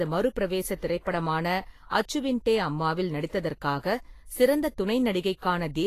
மறுபிரவேச திரைப்படமான அச்சுவின்டே அம்மாவில் நடித்ததற்காக சிறந்த துணை நடிகைக்கான